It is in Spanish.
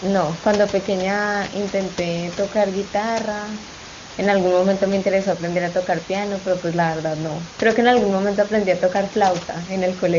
No, cuando pequeña intenté tocar guitarra. En algún momento me interesó aprender a tocar piano, pero pues la verdad no. Creo que en algún momento aprendí a tocar flauta en el